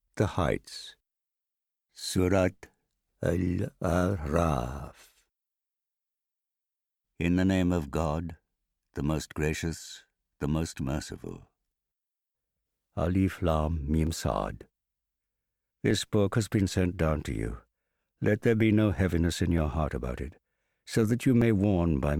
The Heights Surat Al Araf In the name of God, the most gracious, the most merciful. Alif Lam Mim This book has been sent down to you. Let there be no heaviness in your heart about it, so that you may warn by